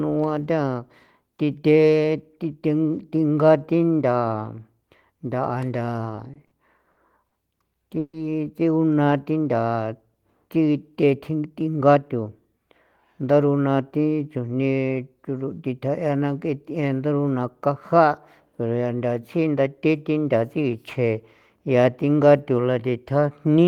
thunuan tha thi the thi thinga thi ntha ntha ntha thi gunda thi ntha thi dinthekjin thinga tho ndaruna thi chujni thi tha 'ia na nang'ee tiendaruna ka jaa' re ntha chjin ntha thi thinda dichje yaa thinga tho la thi tja jni